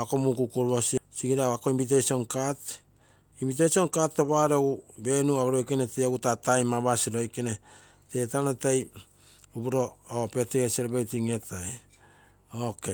ako mui kukupoposi sigirai egu ako invitation card, invitation card oparo egu apasi time retano to upuro birthday celebrating etai akotime